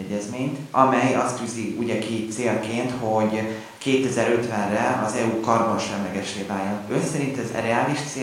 Egyezményt, amely azt tűzi ugye ki célként, hogy 2050-re az EU karbonsemlegesé váljon. Ön szerint ez reális cél